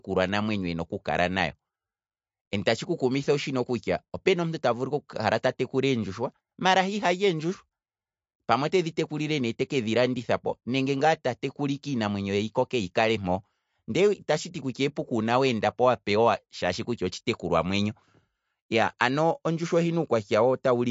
namwenyo yena oku kala nayo, tatshi ku kumitha ooshino kutya, opena omuntu ta vulu okukala ta tekula eendjushwa, maala he ihali eendjushwa, pamwe otedhi tekulile ne tekedhi landithapo nenge ngaa ta tekulaike iinamwenyo ye yi kokeyi kale mpoo, nde ita tshiti kutya epuko uuna weendapo wa pewa shaashi kutya otshi tekulwa mwenyo, ano ondjushwa ohina uukwatya tawu